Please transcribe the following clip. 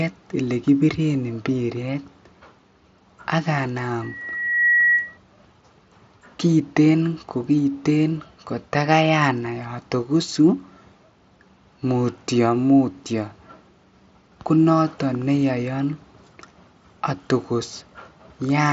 elee kibiren mpiret ak anaam kiten ko kiten kotakai anai otokosu mutio mutio, ko noton neyoyon otokos